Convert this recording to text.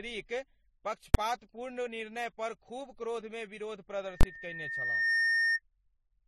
रेफरीक पक्षपातपूर्ण निर्णय पर खूब क्रोध मे विरोध प्रदर्शित कयने छलहुँ।